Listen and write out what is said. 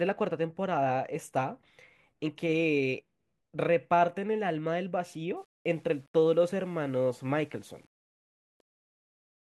de la cuarta temporada está en que reparten el alma del vacío entre todos los hermanos Michelson,